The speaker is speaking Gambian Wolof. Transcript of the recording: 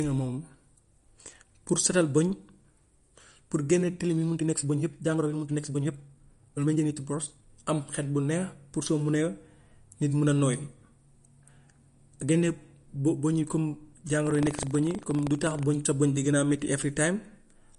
moom pour setal bëñ, pour génne tilim yu mun ti nekk si bëñ yëpp, jàngoro yu mun ti nekk si bëñ yëpp loolu mooy njëriñu tube brosse, am xet bu neex pour soo munee nit mën a noyyi. Génne bë- bëñ yi comme jàngoro yi nekk si bëñ yi comme du tax bë- sa bëñ di gën a metti every time